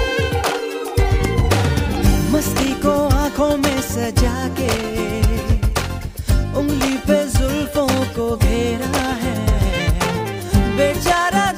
लगे उंगली पे जुल्फों को घेरा है बेचारा